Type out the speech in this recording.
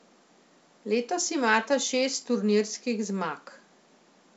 Letos imata šest turnirskih zmag.